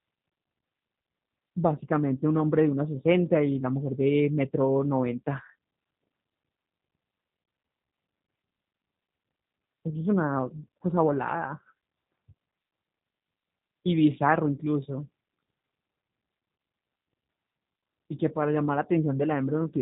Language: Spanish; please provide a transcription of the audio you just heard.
Básicamente un hombre de unos 60 y la mujer de metro 90. Eso es una cosa volada y bizarro incluso. Y que para llamar la atención de la hembra no tuviera